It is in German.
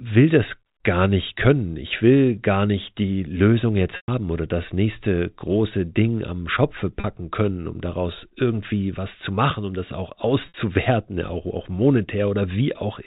will das gar nicht können. Ich will gar nicht die Lösung jetzt haben oder das nächste große Ding am Schopfe packen können, um daraus irgendwie was zu machen, um das auch auszuwerten, auch, auch monetär oder wie auch